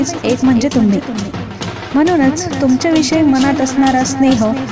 एक म्हणजे तुम्ही म्हणूनच तुमच्याविषयी मनात असणारा स्नेह